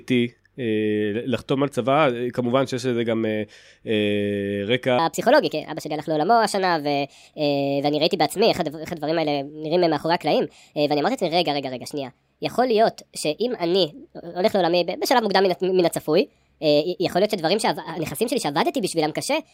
אה, לחתום על צבא, כמובן שיש לזה גם אה, אה, רקע פסיכולוגי, כי אבא שלי הלך לעולמו השנה, ו, ואני ראיתי בעצמי איך, הדבר, איך הדברים האלה נראים מאחורי הקלעים, ואני אמרתי לעצמי, רגע, רגע, רגע, שנייה. יכול להיות שאם אני הולך לעולמי בשלב מוקדם מן הצפוי, יכול להיות שדברים, הנכסים שעב... שלי שעבדתי בשבילם קשה,